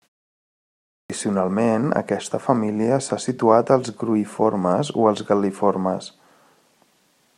Tradicionalment aquesta família s'ha situat als gruïformes o als gal·liformes.